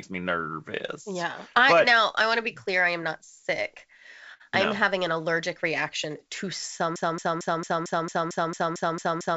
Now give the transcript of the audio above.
me nervous. Yeah. I but, now I want to be clear. I am not sick. I'm having an allergic reaction to something.